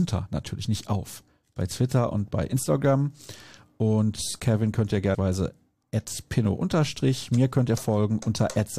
unter natürlich, nicht auf, bei Twitter und bei Instagram. Und Kevin könnt ihr gerne bzw. unterstrich. Mir könnt ihr folgen unter